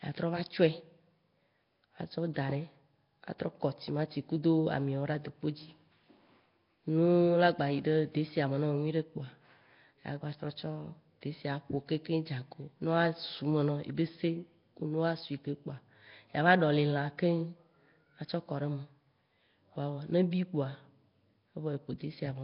ya trɔ va tsɔe, atsɔ da dɛ, atrɔ kɔ tsimatsi kudo amiawo ɖa dokpo dzi, nuwo la gba yi ɖe desia me nɔwò nyuiɖe kpoa, ya gba trɔ tsɔ desia aƒokeŋkeŋ dza go, nuwo asu me nɔ, yebese ku nuwo asui keŋ kpoa, ya va ɖoli lã keŋ atsɔ kɔ ɖe eme kpo evɔ ne bi kpoa, evɔ eƒo detia vɔ